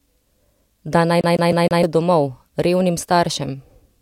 Da naj domov, revnim staršem!